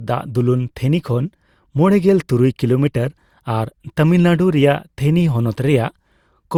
ᱫᱟᱜ ᱫᱩᱞᱩᱱ ᱛᱷᱮᱱᱤ ᱠᱷᱚᱱ ᱢᱚᱲᱮᱜᱮᱞ ᱛᱩᱨᱩᱭ ᱠᱤᱞᱳᱢᱤᱴᱟᱨ ᱟᱨ ᱛᱟᱹᱢᱤᱞᱱᱟᱹᱲᱩ ᱨᱮᱭᱟᱜ ᱛᱷᱮᱱᱤ ᱦᱚᱱᱚᱛ ᱨᱮᱭᱟᱜ